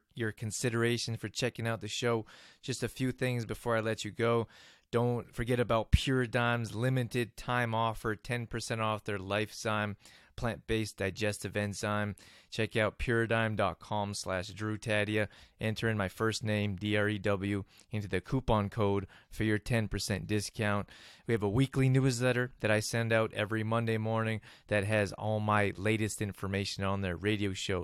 your consideration for checking out the show. Just a few things before I let you go. Don't forget about Pure Dime's limited time offer, 10% off their lifetime plant-based digestive enzyme. Check out puredime.com slash Drew Enter in my first name, D-R-E-W, into the coupon code for your 10% discount. We have a weekly newsletter that I send out every Monday morning that has all my latest information on there, radio shows,